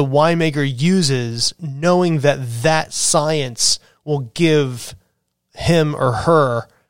winemaker uses, knowing that that science will give him or her